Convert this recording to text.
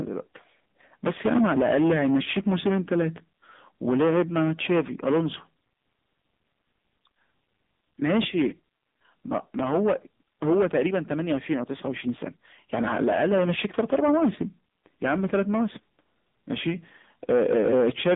دلوقتي بس يا عم على الاقل هيمشيك موسمين ثلاثه ولعب مع تشافي الونسو ماشي ما, ما هو هو تقريبا 28 او 29 سنه يعني على الاقل هيمشيك ثلاث اربع مواسم يا عم ثلاث مواسم ماشي آه آه آه،